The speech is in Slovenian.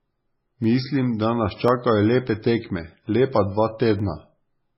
Mislim, da nas čakajo lepe tekme, lepa dva tedna.